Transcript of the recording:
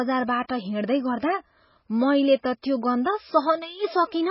बजारबाट हिँड्दै गर्दा मैले त त्यो गन्ध सहनै सकिनँ